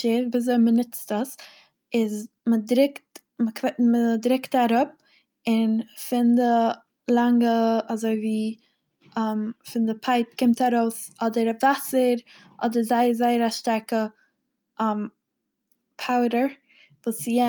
ווי אזוי מ'נוצט עס איז מ'דרוקט מ'קווע- מ'דרוקט אראפ און פון די לאנגע אזוי ווי פון די פייפ קומט ארויס אדער וואסער אדער זייער זייער א שטארקע פאודער וואס